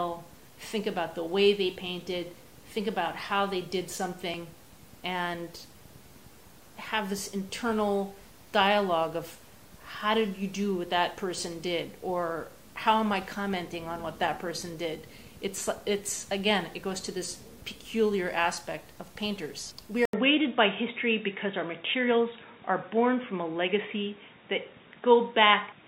think about the way they painted, think about how they did something and have this internal dialogue of how did you do what that person did or how am I commenting on what that person did? It's it's again, it goes to this peculiar aspect of painters. We are weighted by history because our materials are born from a legacy that go back